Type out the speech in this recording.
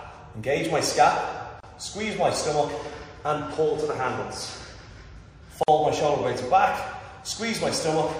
engage my scap, squeeze my stomach, and pull to the handles. Fold my shoulder blades back, Squeeze my stomach